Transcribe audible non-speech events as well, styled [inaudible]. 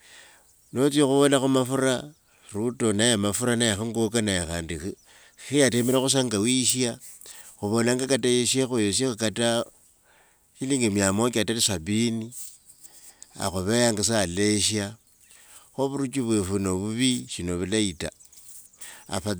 Notsia khuvolakho mafura, ruto naye mafura naye kho ngoko naye, khandi khe yatemrekho sa nga wisha khuvolanga kata yeshekho, yeshekho kata shilingi mia moja kata ni sabini, [noise] akhuveyanga sa alesha. Kho vuruchi vwefu no vuvi, shi novulai ta.